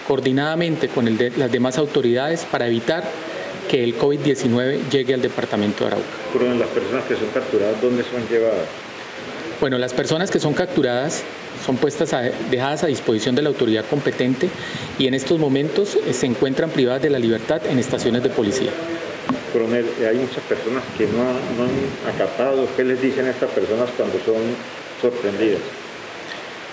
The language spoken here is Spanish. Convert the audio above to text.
coordinadamente con las demás autoridades para evitar que el COVID-19 llegue al departamento de Arauca. las personas que son capturadas, ¿dónde son llevadas? Bueno, las personas que son capturadas son puestas dejadas a disposición de la autoridad competente y en estos momentos eh, se encuentran privadas de la libertad en estaciones de policía. Coronel, eh, hay muchas personas que no, no han acatado. ¿Qué les dicen a estas personas cuando son sorprendidas?